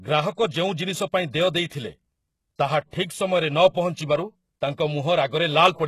ଗ୍ରାହକ ଯେଉଁ ଜିନିଷ ପାଇଁ ଦେୟ ଦେଇଥିଲେ, ତାହା ଠିକ୍ ସମୟରେ ନପହଞ୍ଚିବାରୁ ତାଙ୍କ ମୁହଁ ରାଗରେ ଲାଲ୍